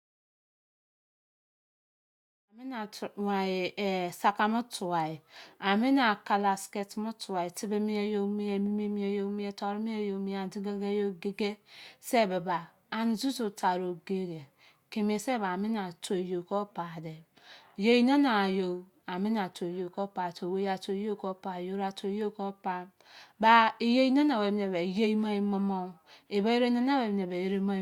Kẹmẹ sẹ ana kala nika mẹ tuwi amẹnẹ winye ehn saka mẹ tuwi anẹ ni kala skirt me tuwi tẹbẹ miẹn-ye tebẹ mien-yẹ ekẹkẹ anẹ suzu tarẹ ogẹ kẹmẹ se anẹnẹ tuwei kpo fa, yei nana ye ane tuwe kpo fa ba yei nana were gba imo iyẹ mọ i ba ere nana were gba e ba